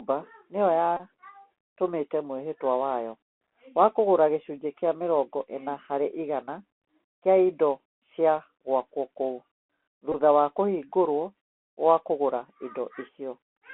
nĩ yatũmĩte mwĩhĩtwa wayo. Wa kũgũra gĩcunjĩ kĩa mĩrongo ĩna harĩ igana kĩa indo cia gwakwo kũu. thutha wa kũhingũrwo gwa kũgũra indo icio.